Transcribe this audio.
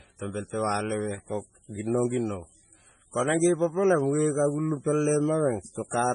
mo temalbe bi ginon konen nepo pelen mune ka gulan pe emamen,